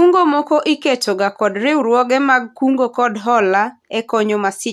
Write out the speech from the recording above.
Kungo moko iketo ga kod riwruoge mag kungo kod hola e konyo masiche